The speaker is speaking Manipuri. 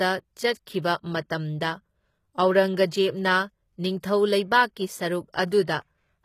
ꯆꯠꯈꯤꯕ ꯃꯇꯝꯗ ꯑꯧꯔꯪꯒꯖꯦꯕꯅ ꯅꯤꯡꯊꯧ ꯂꯩꯕꯥꯛꯀꯤ ꯁꯔꯨꯛ ꯑꯗꯨꯗ